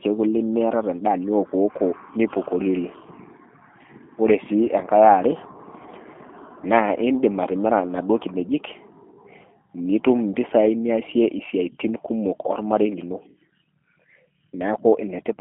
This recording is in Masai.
olkekun limiatata endaa niokioko nipukorierie. Ore sii enkai e are naa indim atimira naduo kinejik, nitum impisai kumok niasie isiaitin kumok olmarei lino, neaku ene tipat